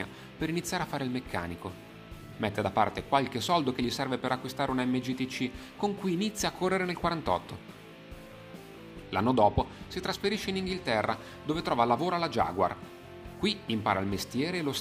per iniziare a fare il meccanico. Mette da parte qualche soldo che gli serve per acquistare una MGTC con cui inizia a correre nel 48. L'anno dopo si trasferisce in Inghilterra dove trova lavoro alla Jaguar Qui impara il mestiere e lo